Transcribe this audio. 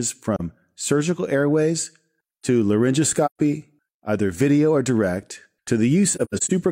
from surgical airways to laryngoscopy, either video or direct, to the use of a